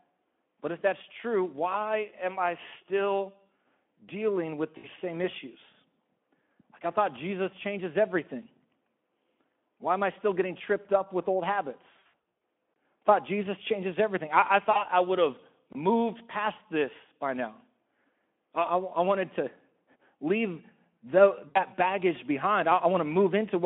but if that's true, why am I still dealing with these same issues? Like I thought Jesus changes everything. Why am I still getting tripped up with old habits? I thought Jesus changes everything. I, I thought I would have moved past this by now. I, I, I wanted to leave the, that baggage behind. I, I want to move into